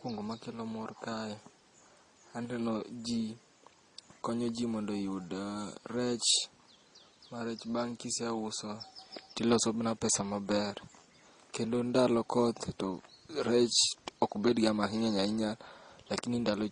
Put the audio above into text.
makelo mor kae, aneno ji konyo ji mondo yud rech. Ma rech bang' kise uso, tiloso mana pesa maber. Kendo ndalo koth to rech ok bedga mang'eny ahinya, lakini ndalo